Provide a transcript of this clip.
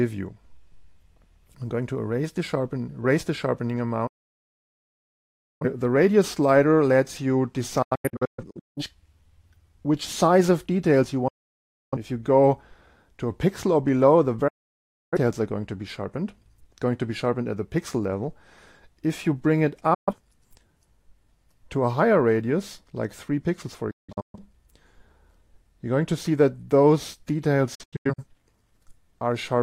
give you. I'm going to erase the sharpen, raise the sharpening amount the radius slider lets you decide with which, which size of details you want If you go to a pixel or below, the very details are going to be sharpened, going to be sharpened at the pixel level. If you bring it up to a higher radius, like 3 pixels for example, you're going to see that those details here are sharpened